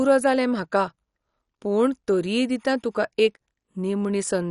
पुरो जालें म्हाका, पूण तरीय दितां तुका एक निमणी